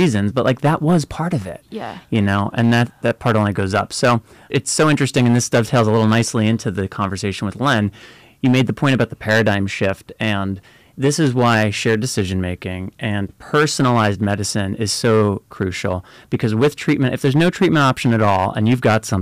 reasons, but like that was part of it. Yeah. You know, and that that part only goes up. So it's so interesting, and this dovetails a little nicely into the conversation with Len. You made the point about the paradigm shift, and this is why shared decision making and personalized medicine is so crucial. Because with treatment, if there's no treatment option at all, and you've got